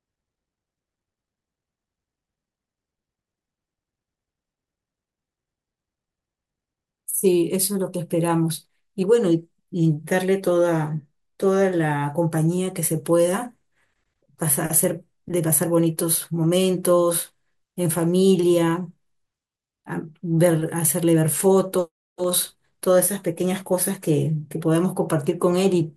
Sí, eso es lo que esperamos. Y bueno, y, y darle toda, toda la compañía que se pueda, pasar, hacer, de pasar bonitos momentos en familia a ver, hacerle ver fotos, todas esas pequeñas cosas que, que podemos compartir con él y,